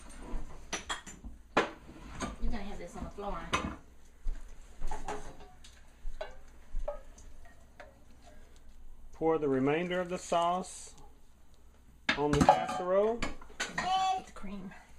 you're gonna have this on the floor pour the remainder of the sauce on the casserole with cream